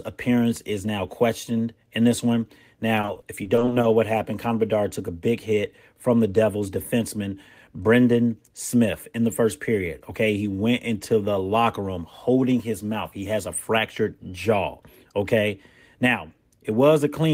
appearance is now questioned in this one. Now, if you don't know what happened, Connor Bedard took a big hit from the Devils defenseman Brendan Smith in the first period. Okay, he went into the locker room holding his mouth. He has a fractured jaw. Okay, now it was a clean